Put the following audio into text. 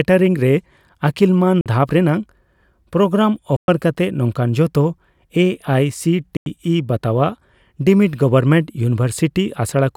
catering ᱨᱮ ᱟᱹᱠᱤᱞ ᱢᱟᱱ ᱫᱷᱟᱯ ᱨᱮᱱᱟᱜ ᱯᱨᱳᱜᱨᱟᱢ ᱚᱯᱷᱟᱨ ᱠᱟᱛᱮ ᱱᱚᱝᱠᱟᱱ ᱡᱷᱚᱛᱚ A I C T E ᱵᱟᱛᱟᱣᱟᱜ ᱰᱤᱢᱰ ᱜᱚᱣᱚᱨᱢᱮᱱᱴ ᱤᱭᱩᱱᱤᱣᱮᱨᱥᱤᱴᱤ ᱟᱥᱲᱟᱠᱩ